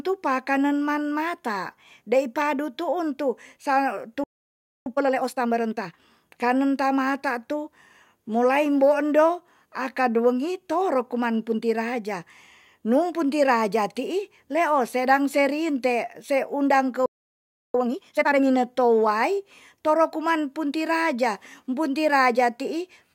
tu pakenan man mata dei padutuun tu sa tu peleleos tamberenta kanen ta mata tu mulai mbo endo akat wengi toro kuman punti raja. nu punti raja ti'i leos sedang se rinte se undang kewengi setare winatou wai toro kuman punti raja. punti raja ti'i